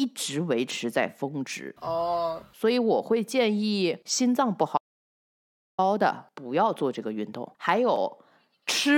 一直维持在峰值哦，所以我会建议心脏不好高的不要做这个运动，还有吃